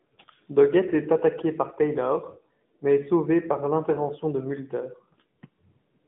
Doggett est attaqué par Taylor mais est sauvé par l'intervention de Mulder.